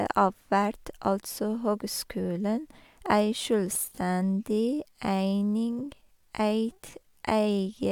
av vert altså høgskulen ei sjølvstendig eining , eit eige